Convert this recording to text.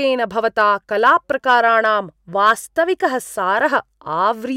भवता कलाप्रकाराणां वास्तविकः सारः आव्रियते।